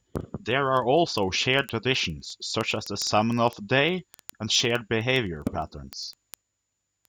There are also shared traditions, such as Zamenhof Day, and shared behaviour patterns.